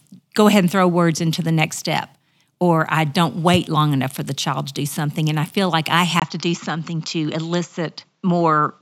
go ahead and throw words into the next step or I don't wait long enough for the child to do something. And I feel like I have to do something to elicit more